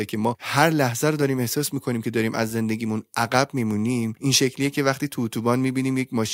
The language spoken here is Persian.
که ما هر لحظه رو داریم احساس میکنیم که داریم از زندگیمون عقب میمونیم این شکلیه که وقتی تو اتوبان میبینیم یک ماشینی